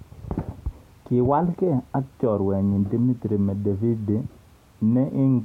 Kiwalge ak chorwenyin Dmitry Medvedev ne eng